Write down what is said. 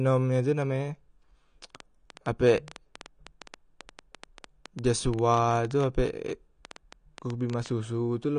minom e tu name e, apek jasua tu apek kuku bima susu tu